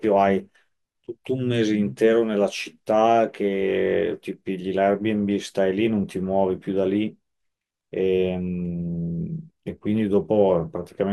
hai tutto un mese intero nella città che ti pigli l'Airbnb, stai lì, non ti muovi più da lì e, mm, e quindi dopo praticamente